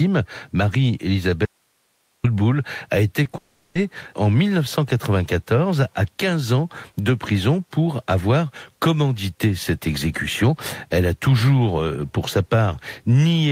Marie-Elisabeth Cons-Boulboul, a été condamnée en 1994 à 15 ans de prison pour avoir commandité cette exécution. Elle a toujours, euh, pour sa part, nié